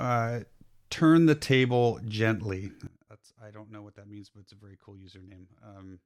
uh, Turn the Table Gently. That's I don't know what that means, but it's a very cool username. Um,